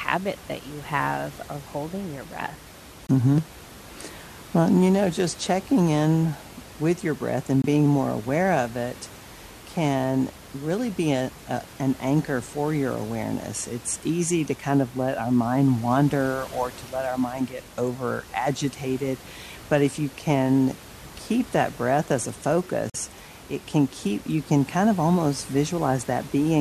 habit that you have of holding your breath. Mm-hmm. Well, you know, just checking in with your breath and being more aware of it can really be a, a, an anchor for your awareness. It's easy to kind of let our mind wander or to let our mind get over agitated. But if you can keep that breath as a focus, it can keep you can kind of almost visualize that being